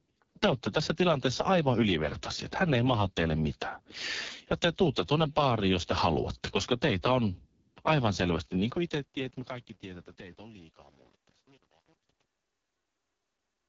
Te olette tässä tilanteessa aivan ylivertaisia, että hän ei maha teille mitään. Ja te tuutte tuonne baariin, jos te haluatte, koska teitä on aivan selvästi, niin kuin itse tiedät, me kaikki tiedät, että teitä on liikaa mulle tässä. Minua on yksi ja teitä on 20 riuskaa